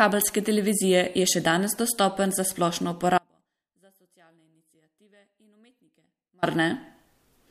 kabelske televizije je še danes dostopen za splošno uporabo, mar ne?